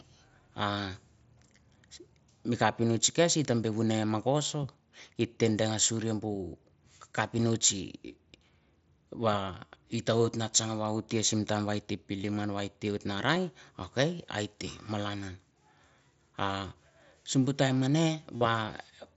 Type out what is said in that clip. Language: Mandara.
Ah mi kapunesh kes hitoh behmuneh mongosoh, gitah dang eh sureh buh kapunichi. Wah hitawot no tang, wah wohot cas, simtime waihete pilimgan waihete wohot raih, oka haiyeteh malnah. Ah simbutime menek wah,